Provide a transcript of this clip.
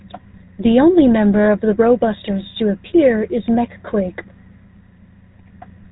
The only member of the Ro-busters to appear is Mek-Quake.